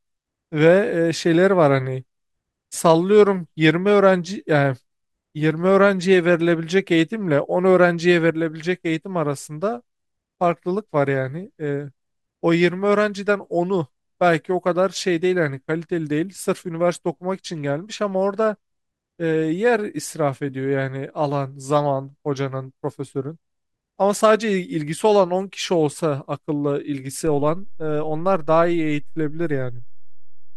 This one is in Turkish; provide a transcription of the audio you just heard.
ve e, şeyleri var hani sallıyorum 20 öğrenci yani 20 öğrenciye verilebilecek eğitimle 10 öğrenciye verilebilecek eğitim arasında farklılık var yani. E, O 20 öğrenciden onu belki o kadar şey değil yani kaliteli değil. Sırf üniversite okumak için gelmiş ama orada e, yer israf ediyor yani alan, zaman, hocanın, profesörün. Ama sadece il- ilgisi olan 10 kişi olsa akıllı ilgisi olan e, onlar daha iyi eğitilebilir yani.